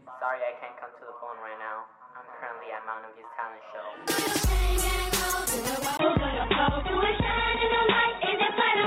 Sorry, I can't come to the phone right now. I'm currently at Mountain View's talent show. and